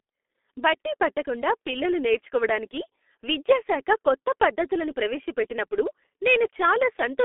బట్టి పట్టకుండా పిల్లలు నేర్చుకోవడానికి విద్యా శాఖ కొత్త పద్ధతులను ప్రవేశ పెట్టినప్పుడు నేను చాలా